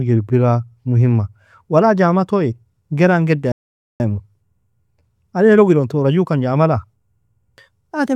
irpira muhimma, wala jamaa toy garan geddaimu, aley log iron toora jukan jamaa la,